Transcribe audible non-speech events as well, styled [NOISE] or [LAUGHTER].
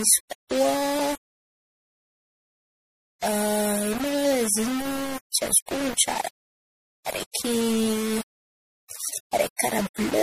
misy koà [HESITATION] ino mà an̈aran'izy in̈y? Tsy azoko on̈ono tsara, araiky araiky karà ble